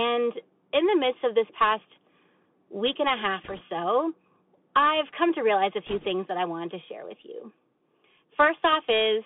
And in the midst of this past week and a half or so, I've come to realize a few things that I wanted to share with you. First off, is